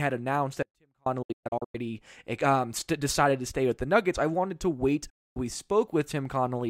had announced that Connelly had already um, st- decided to stay with the Nuggets, I wanted to wait we spoke with Tim Connelly